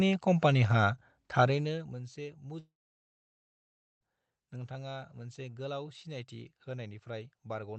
कम्पानीहा थारैनो मोनसे नोंथाङा मोनसे गोलाव सिनायथि होनायनिफ्राय बारग'नो